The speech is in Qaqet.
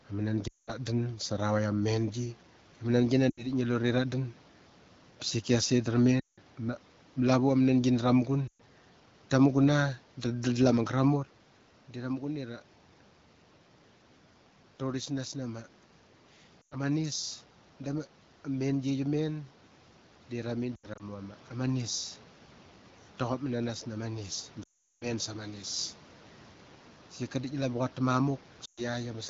naggina rat dan sara vaik ama mengi. Ama mangina biip ngi lureratdan ba siika yase dama lavu ama nangina ramugun. Ta muguna da ra daldal ama gramut de ra mugun aa i nurlisnas nama anis. Da ma mengi i yia men de rami de rami ama nis. Taquap menanas nama nis ba ramen sama nis. Sika ngi lu ama quata mamauk qaik ama